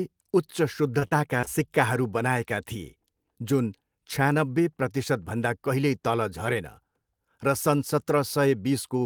उच्च शुद्धताका सिक्काहरू बनाएका थिए, जुन छयानब्बे प्रतिशतभन्दा कहिल्यै तल झरेन, र सन् सत्र सय बिसको